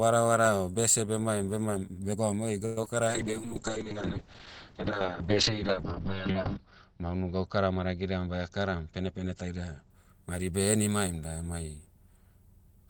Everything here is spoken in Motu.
varavara o bese bemaim- bemaim begwaum oi gaukara haidia unukai neganai, nada bese ida ba- baia laom, ma unu gaukara maragidia ma baia karam penepene taida madi behenimaim da emai,